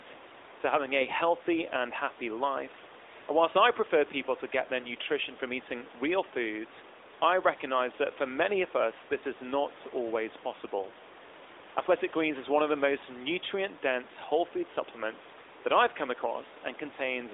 to having a healthy and happy life. And whilst I prefer people to get their nutrition from eating real foods, I recognize that for many of us, this is not always possible. Athletic Greens is one of the most nutrient dense whole food supplements that I've come across and contains